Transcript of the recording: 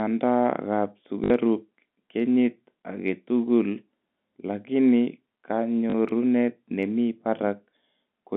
mianda ap sugaruk kenyit agetugul lagini kanyorunet nemii parak